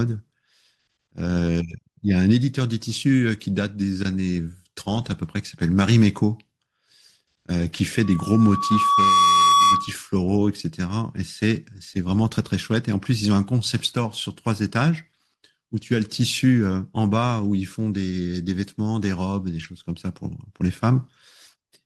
mode. Euh, Il y a un éditeur des tissus euh, qui date des années trente à peu près, qui s'appelle Marie Meco, euh, qui fait des gros motifs, euh, des motifs floraux, etc. Et c'est c'est vraiment très très chouette. Et en plus, ils ont un concept store sur trois étages où tu as le tissu euh, en bas où ils font des, des vêtements, des robes, des choses comme ça pour, pour les femmes.